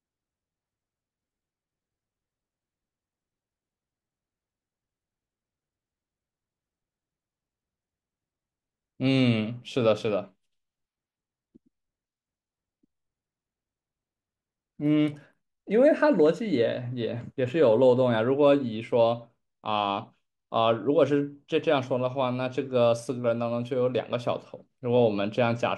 嗯，是的，是的。嗯，因为它逻辑也也也是有漏洞呀。如果乙说啊啊、如果是这这样说的话，那这个四个人当中就有两个小偷。如果我们这样假